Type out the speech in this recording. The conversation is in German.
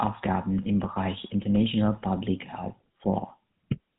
Führungsaufgaben im Bereich International Public Health vor.